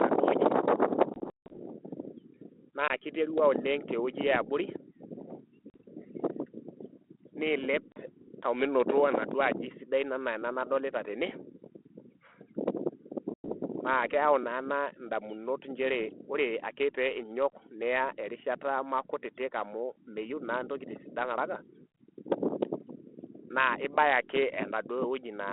enewueji naa kiterua tewueji eabori nilep omenoto enaduo aji naa keyau naa ena ndamunot nchere ore ake peinyok terishata maakutiti amu meyieu naa ntokitin sidan araka naa ibaya naake enaduo wueji